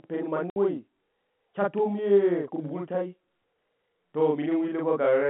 pen manni wei sha toom ye ƙu ɓuk ti tai to minin willu po galo